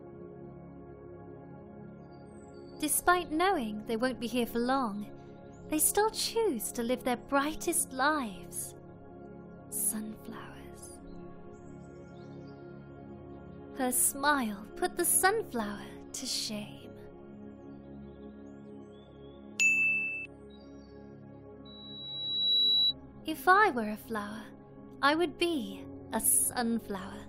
Despite knowing they won't be here for long, they still choose to live their brightest lives. Sunflowers. Her smile put the sunflower to shame. If I were a flower, I would be a sunflower.